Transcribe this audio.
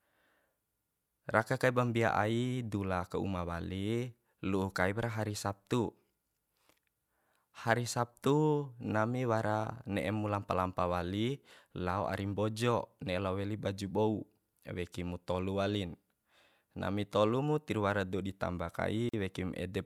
raka kai ba mbia ai dula ka uma wali lu kaimra hari sabtu hari sabtu nami wara ne'e mu lampa lampa wali lao ari mbojo ne'e lao weli baju bou weki mu tolu walin nami tolu mu tirwara dou di tamba kai wekim ede